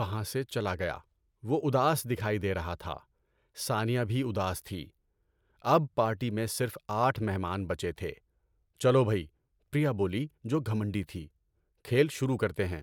وہاں سے چلا گیا، وہ اداس دکھائی دے رہا تھا، ثانیہ بھی اداس تھی۔ اب پارٹی میں صرف آٹھ مہمان بچے تھے۔ چلو بھئی، پریا بولی جو گھمنڈی تھی، کھیل شروع کرتے ہیں!